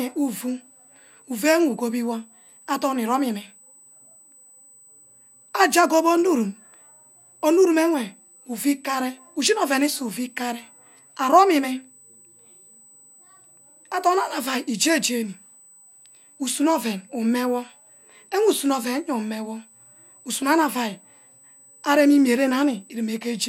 ufu ufeye ugobiwor adorn iromime aje gobbi ornurum ornurum ewe ufu kanni ushinere ouen usu ufu kanni arome meh ardon abbah uia ije jrni usuno ouen umeh woh enye usuno ananuia arem imeren ke